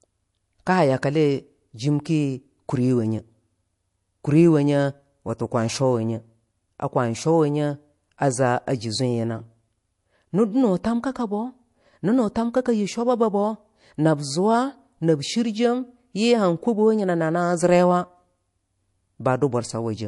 kii ha yakale jimikie kuriwonye, kuriwonye ato kwayinshwawanye a kwayin shwawanye aza jii zwenyina ni nu thamkakabo, nii u thamka yii shwaba babo, nab zuwa nab shirjem yean han kobowayina na ziriwa ba du bwarsawa jem